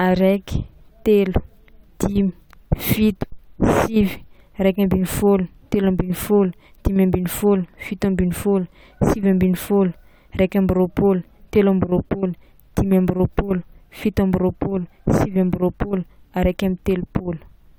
Araiky, telo, dimy, fito, sivy, raiky ambinifôlo, telo ambinifôlo, dimy ambinifôlo, fito ambinifôlo, sivy ambinifôlo, raiky amby roapôlo, telo amby roapôlo, dimy amby roapôlo, fito amby roapôlo, sivy amby roapôlo, araiky amby telopôlo.